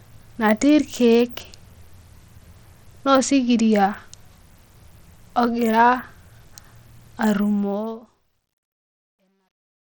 natii irkiek na osikiria ogira arumo enatoki